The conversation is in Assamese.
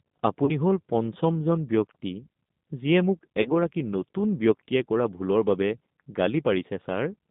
আপুনি হ'ল পঞ্চমজন ব্যক্তি যিয়ে মোক এগৰাকী নতুন ব্যক্তিয়ে কৰা ভুলৰ বাবে গালি পাৰিছে, ছাৰ। (Shop clerk)